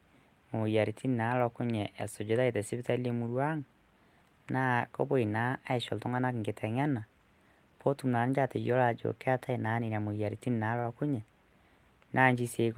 moyiaritin nalokunye esujitae tesipitali emurua ang naa kopuoi naa aisho iltung'anak nkiteng'ena potum naa ninche ateyiolo ajo keetae naa nena moyiaritin nalokunye naa inji sii